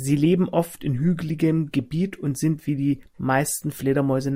Sie leben oft in hügeligem Gebiet und sind wie die meisten Fledermäuse